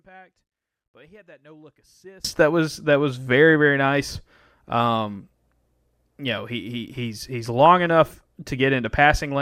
impact. But he had that no look assist that was that was very very nice. Um, you know, he, he he's he's long enough to get into passing